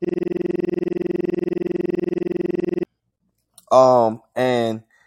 Hmm. Um, and